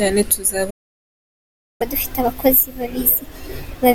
cyane tuzaba dufite abakozi babizi